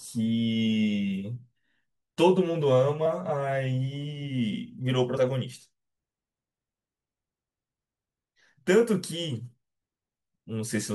que todo mundo ama, aí virou protagonista. Tanto que, não sei se